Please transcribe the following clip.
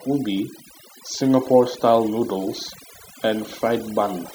Ubi Singapore Style Noodles and Fried Bun